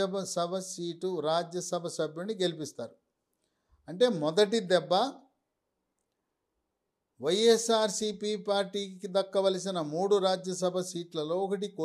Rajya Sabha seat Rajya Sabha సభ్యుని గెలిపిస్తారు అంటే మొదటి దెబ్బ వైఎస్ఆర్సిపి పార్టీకి దక్కవలసిన మూడు రాజ్యసభ సీట్లలో ఒకటి